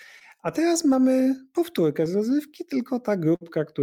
A teraz mamy powtórkę z rozrywki, tylko ta grupka, która